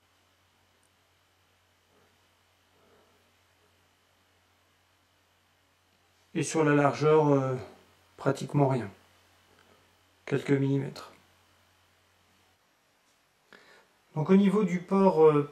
Et sur la largeur, euh, pratiquement rien. Quelques millimètres. Donc au niveau du port euh,